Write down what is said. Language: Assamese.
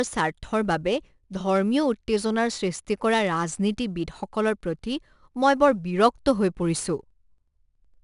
স্বাৰ্থৰ বাবে ধৰ্মীয় উত্তেজনাৰ সৃষ্টি কৰা ৰাজনীতিবিদসকলৰ প্ৰতি মই বৰ বিৰক্ত হৈ পৰিছোঁ।